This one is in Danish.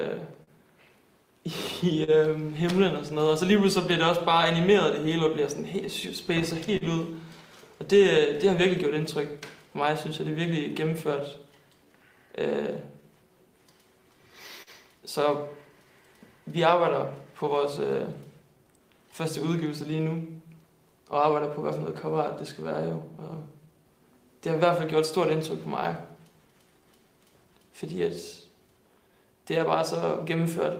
i øh, himlen og sådan noget. Og så lige pludselig så bliver det også bare animeret det hele, og bliver sådan helt spacer helt ud. Og det, øh, det har virkelig gjort indtryk på mig, synes jeg. Det er virkelig gennemført. Øh, så vi arbejder på vores øh, første udgivelse lige nu, og arbejder på, hvad for noget cover det skal være jo. Og det har i hvert fald gjort et stort indtryk på mig. Fordi at det er bare så gennemført,